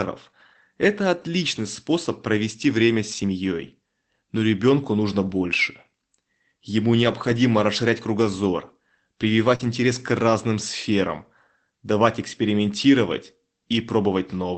– это отличный способ провести время с семьей, но ребенку нужно больше – Ему необходимо расширять кругозор, прививать интерес к разным сферам, давать экспериментировать и пробовать